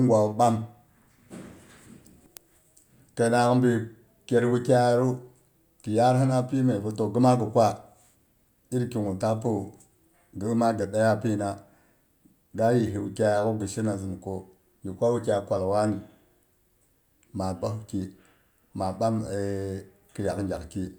wu ɓam, kai nanghak bi kyaat wukyayatdu ti yaa hin api myeb bu to ghi ɗaya pina, ga yis wukyaiyakhu ghi she na zin ko ki kwa wukyai kwal wani ma boeh ki ma ɓam kiyak gyakki